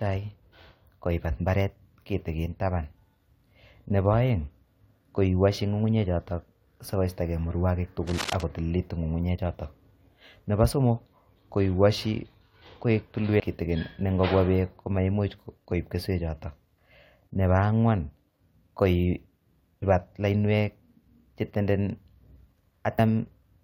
piece of land, second is by repeating the digging to get rid of weeds and make the seedbed clean and thirdly is by heaping soil to avoid surface runoff and fourthly is by making arrows then